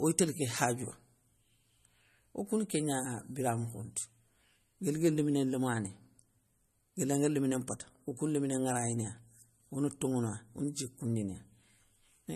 oy télé ké khadioua, okouna kégna bira mokho ntou. Guéli guéli léminé lamané, guéla guéri léminé mpata, okouna léminé nŋarayina, ona toŋona, ona djikoundina, éé